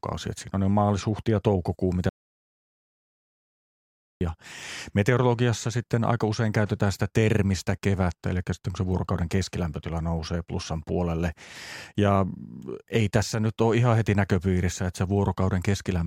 Että siinä on maalishuhti ja toukokuu, mitä Ja meteorologiassa sitten aika usein käytetään sitä termistä kevättä, eli sitten kun se vuorokauden keskilämpötila nousee plussan puolelle. Ja ei tässä nyt ole ihan heti näköpiirissä, että se vuorokauden keskilämpötila